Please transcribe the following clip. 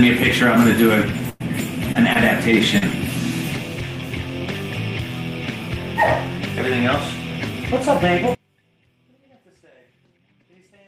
me a picture. I'm gonna do a, an adaptation Everything else? What's up, Mabel? saying,